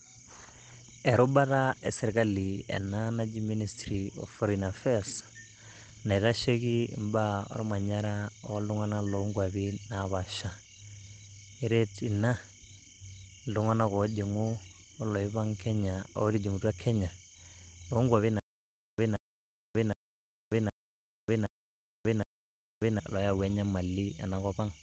Erubata esirkali ena naji ministry of foreign affairs, naitasheiki imbaa olmanyara oltung'anak loo nkwapi napaasha, eret ina iltung'anak oojing'u, oloipang'a Kenya ootijing'utua Kenya, loo nkuapi looyawua enyamali ena kop ang',